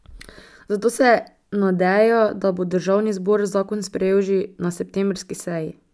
Zato se nadeja, da bo državni zbor zakon sprejel že na septembrski seji.